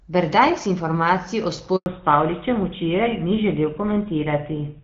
Berdajs informacij o sporu s Pavličem včeraj ni želel komentirati.